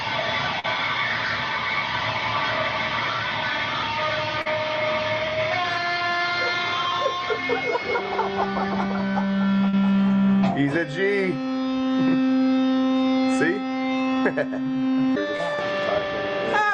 He's a G. See?